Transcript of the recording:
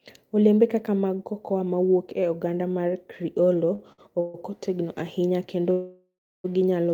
Olembe kaka mag cocoa ma wuok e oganda mar Criollo, ok otegno ahinya, kendo ginyalo